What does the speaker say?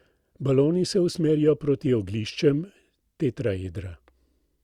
Baloni se usmerijo proti ogliščem tetraedra.